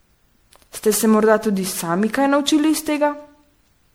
Ste se morda tudi sami kaj naučili iz tega?